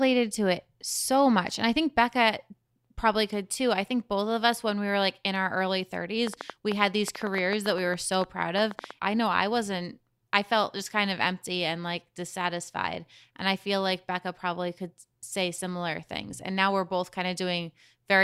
related to it so much. And I think Becca probably could too. I think both of us, when we were like in our early 30s, we had these careers that we were so proud of. I know I wasn't, I felt just kind of empty and like dissatisfied. And I feel like Becca probably could say similar things. And now we're both kind of doing very